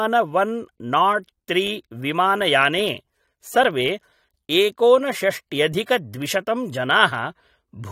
one nought त्रि विमानयाने सर्वे एकोनषष्ट्ट्यधिकद्विशतं जनाः,